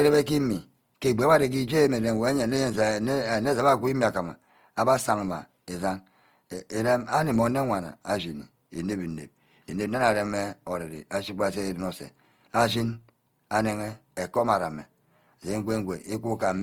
ireme ke imi ke egbor wor abbe aregi eje ren engwed. je nne yene je abbe wund imi-agama abba asang mma isan irem amme anor wana ashini inep-inep. inep nne yene arem ori-ri, ashiba ke ren-ose ashin aneghe eko ormad ame ye gwen iku gamme